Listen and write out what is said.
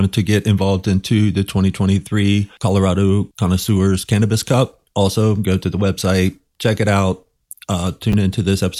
wanted to get involved into the 2023 Colorado Connoisseurs Cannabis Cup, also go to the website, check it out, uh, tune into this episode,